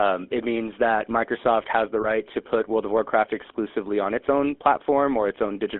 um, it means that Microsoft has the right to put World of Warcraft exclusively on its own platform or its own